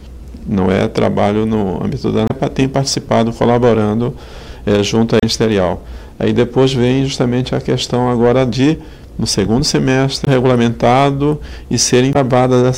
Não é trabalho no âmbito da tem participado, colaborando é, junto à ministerial. Aí depois vem justamente a questão agora de, no segundo semestre, regulamentado e serem travadas